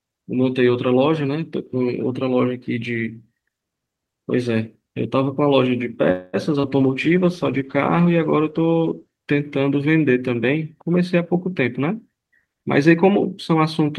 Montei outra loja, né? Tô com outra loja aqui de Pois é, eu estava com a loja de peças automotivas, só de carro, e agora eu estou tentando vender também. Comecei há pouco tempo, né? Mas aí, como são assuntos